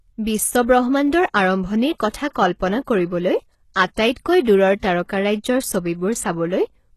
বিশ্ব ব্ৰহ্মাণ্ডৰ আৰম্ভণিৰ কথা কল্পনা কৰিবলৈ আটাইতকৈ দূৰৰ তাৰকাৰাজ্যৰ ছবিবোৰ চাবলৈ